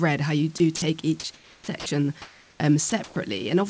read, how you do take each section um, separately. And